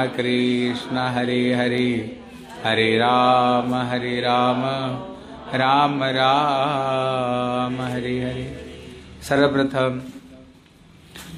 कृष्ण हरे हरे हरे राम हरे राम राम राम हरे हरे सर्वप्रथम